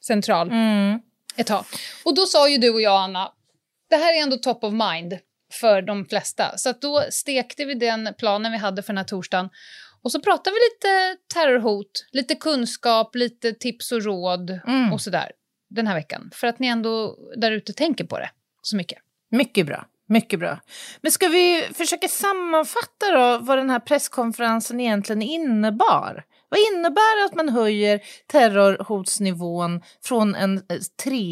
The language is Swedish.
mm. ett tag. Och då sa ju du och jag, Anna, det här är ändå top of mind för de flesta. Så då stekte vi den planen vi hade för den här torsdagen. Och så pratade vi lite terrorhot, lite kunskap, lite tips och råd mm. och sådär den här veckan. För att ni ändå där ute tänker på det så mycket. Mycket bra. Mycket bra. Men ska vi försöka sammanfatta då vad den här presskonferensen egentligen innebar? Vad innebär det att man höjer terrorhotsnivån från en eh, trea